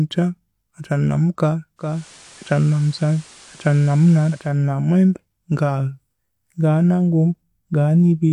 ni thanu, athanu na mukagha, athanu na musangyu, athanu na munani, athanu na mwenda, ngagha, ngagha na nguma, ngagha ni biri,